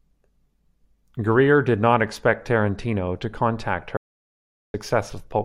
Grier did not expect Tarantino to contact success of